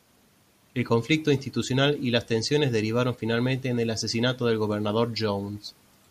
El conflicto institucional y las tensiones derivaron finalmente en el asesinato del gobernador Jones.